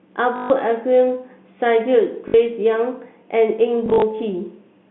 Abdul Aleem Siddique Grace Young and Eng Boh Kee